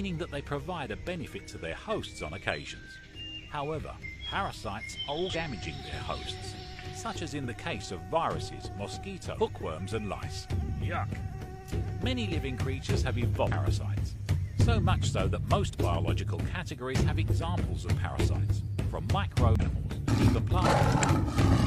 meaning that they provide a benefit to their hosts on occasions. However, parasites are also damaging their hosts, such as in the case of viruses, mosquitoes, hookworms and lice. Yuck! Many living creatures have evolved parasites, so much so that most biological categories have examples of parasites, from microbes animals, even plants